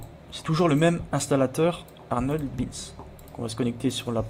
C'est toujours le même installateur Arnold Bins on va se connecter sur la